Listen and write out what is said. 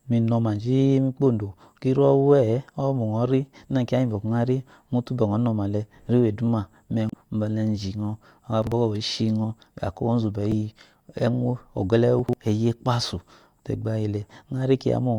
minɔ ma jii mikpodo kiri ɔwe-e ɔwɛ mbu øɔri na kiya bgi bɔkɔ. øari mutu bɔ øɔnɔma le riwo eduma mɛøu mbala ɛji øɔ mafo oshi øɔ akɛyi ozu mbeyi eøu ɔgɛlɛ weøu ekpesu tegba iyile øari kiya mo